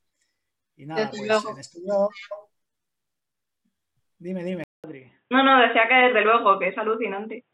Y nada, pues el estudio. Dime, dime, Patri. No, no, decía que desde luego, que es alucinante.